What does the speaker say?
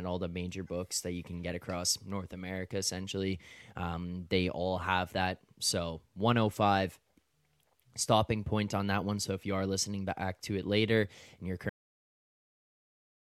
all the major books that you can get across North America, essentially. Um, they all have that. So 105 stopping point on that one. So if you are listening back to it later and you're currently